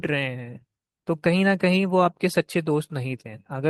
रहे हैं तो कहीं ना कहीं वो आपके सच्चे दोस्त नहीं थे अगर